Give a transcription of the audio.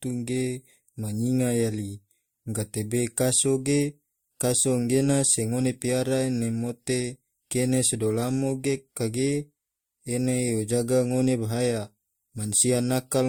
ge manyinga yali gatebe kaso ge, kaso anggena se ngone piara mote kene sado lamo ge kage, ene yo jaga ngom bahaya mansia nakal